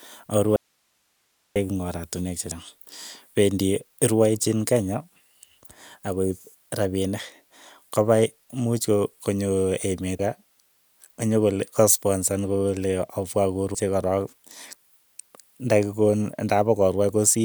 ako rwaik kotaretech eng' oratinwek chechang, pendi rwachin kenya akoip rapinik, kopa much ko konyo emet ake, nyokole kosponsan kole opwa korwachi korok ndakikon ndapokorwai kosiir